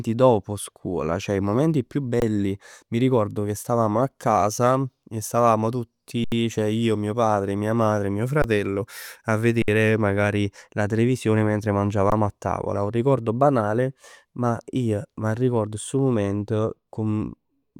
dopo scuola. Ceh i momenti più belli, mi ricordo che stavamo a casa e stavamo tutti. Io, mio padre, mio fratello, a vedere magari, la televisione mentre mangiavamo a tavola. Un ricordo banale, ma ij m'arricord stu mument con